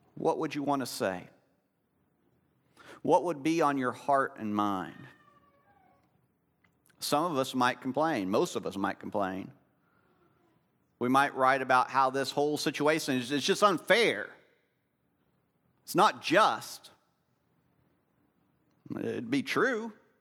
What would you want to say? What would be on your heart and mind? Some of us might complain, most of us might complain. We might write about how this whole situation is it's just unfair. It's not just. It'd be true,